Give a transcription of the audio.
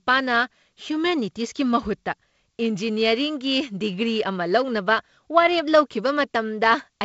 ꯏꯆꯥꯅꯨꯄꯥꯅ ꯍ꯭ꯌꯨꯃꯦꯅꯤꯇꯤꯁꯀꯤ ꯃꯍꯨꯠꯇ ꯏꯟꯖꯤꯅꯤꯌꯔꯤꯡꯒꯤ ꯗꯤꯒ꯭ꯔꯤ ꯑꯃ ꯂꯧꯅꯕ ꯋꯥꯔꯦꯞ ꯂꯧꯈꯤꯕ ꯃꯇꯝꯗ